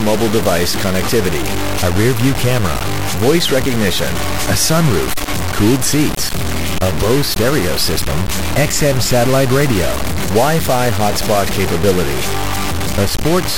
mobile device connectivity, a rear-view camera, voice recognition, a sunroof, cooled seats, a Bose stereo system, XM satellite radio, Wi-Fi hotspot capability, a sports